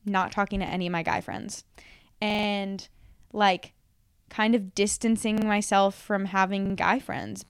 not talking to any of my guy friends. And like kind of distancing myself from having guy friends